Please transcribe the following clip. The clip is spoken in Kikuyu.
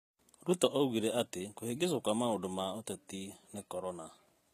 Ruto oigire atĩ kũhĩngĩcwo kwa maũndũ ma ũteti nĩ korona,